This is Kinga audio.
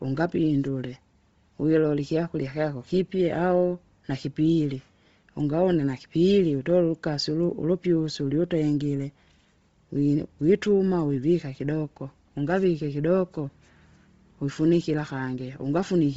Ungapindule! ugilole ikyakurya kyako kipye au nakipili. ungaona nakipili utole ulukasi ulu- ulupyusu ulwitengire, wine wituma wivika kidoko. ungavike kidoko, wifunikira kingi, ungafunikire